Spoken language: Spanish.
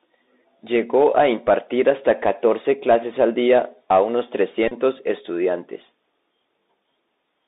Llegó a impartir hasta catorce clases al día a unos trescientos estudiantes.